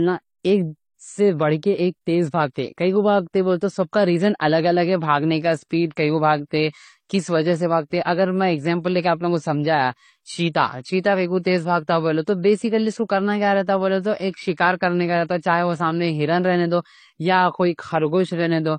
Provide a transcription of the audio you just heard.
ایک سے بڑھ کے ایک تیز بھاگتے۔ کائیں کوں بھاگتے بولے تو سب کا ریزن الگ الگ ہے، بھاگنے کا سپیڈ کائیں کوں بھاگتے، کس وجہ سے بھاگتے۔ اگر میں ایک زیمپل دے کے سمجھایا، چیتا بڑا تیز بھاگتا؛ بیسکلی اُس کو کیا کرنا رہتا۔ ایک شکار کرنے کا رہتا، چاہے وہ سامنے ہرن رہنے دو یا کوئی خرگوش رہنے دو،